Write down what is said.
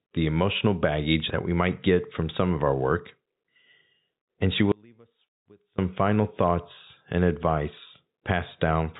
the emotional baggage that we might get from some of our work. And she will some final thoughts and advice passed down from